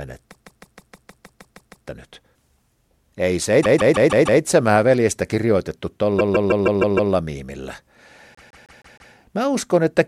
menettänyt. Ei seitsemää veljestä kirjoitettu tolla miimillä – Mä uskon, että